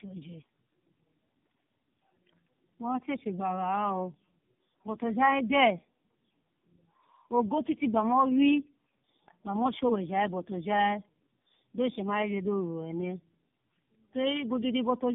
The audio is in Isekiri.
oje were ote se gba gha re o bojoghawe ogho kiti gba mo ri gba mo so wo eja we di oritse ma je do roro ene teri ubo dede